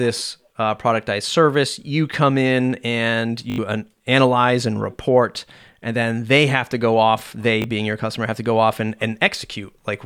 this uh, productized service. You come in and you an- analyze and report, and then they have to go off. They being your customer have to go off and, and execute like